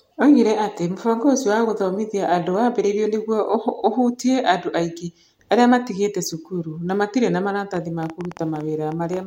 Oigire atĩ mũbango ũcio wa kũthomithia andũ wambĩrĩirio nĩguo ũhutie andũ aingĩ arĩa matigĩĩte cukuru na matirĩ na maratathi ma kũruta mawĩra marĩa